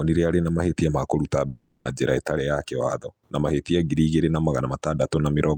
muonire arĩ na mahĩtia ma kũruta njĩra ĩtarĩ ya kĩwathona mahĩtia ngiri igĩrĩ na magana matandatũ na mĩrongo